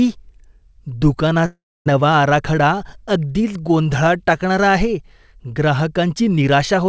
दुकानाचा नवा आराखडा अगदीच गोंधळात टाकणारा आहे. ग्राहकांची निराशा